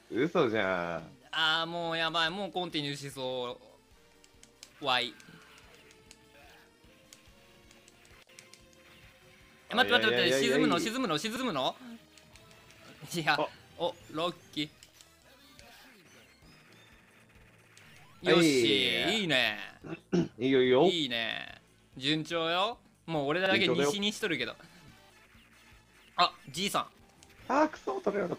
嘘じゃんああもうやばいもうコンティニューしそうわい待って待って待って沈むの沈むの沈むのいやおロッキーよしいいね いいよいいよいいね順調よもう俺だけ西にしとるけどあじいさんあーくそ取れなかっ